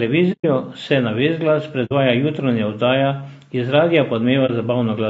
televizorju se na ves glas predvaja jutranja oddaja, iz radia pa odmeva zabavna